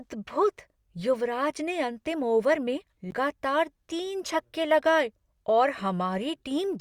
अद्भुत! युवराज ने अंतिम ओवर में लगातार तीन छक्के लगाए और हमारी टीम